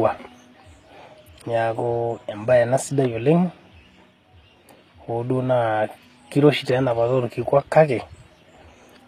. Niaku embae ena sidai oleng hoo duo naa kiroshi taa enapata okikwa kake